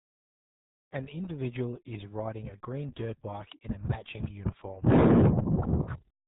An individual is riding a green dirt bike in a matching uniform.